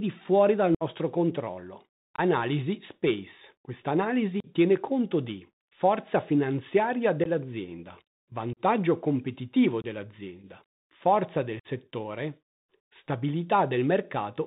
fuori dal nostro controllo. Analisi Space. Questa analisi tiene conto di forza finanziaria dell'azienda, vantaggio competitivo dell'azienda, forza del settore, stabilità del mercato